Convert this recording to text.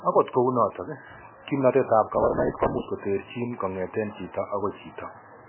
Agot kou notok, kimnotet ab kabarunoik komuch koterchin kong'etengei chito agoi chito